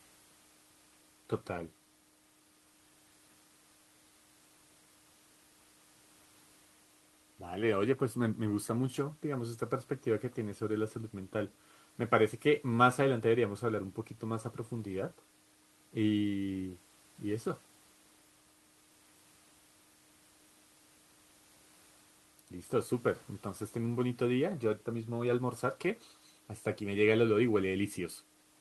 Total. Vale, oye, pues me, me gusta mucho, digamos, esta perspectiva que tienes sobre la salud mental. Me parece que más adelante deberíamos hablar un poquito más a profundidad. Y, y eso, listo, súper. Entonces, ten un bonito día. Yo ahorita mismo voy a almorzar que hasta aquí me llega el olor y huele delicioso.